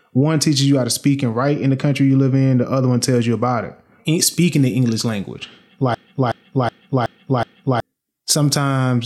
One teaches you how to speak and write in the country you live in, the other one tells you about it. Speaking the English language. Like, sometimes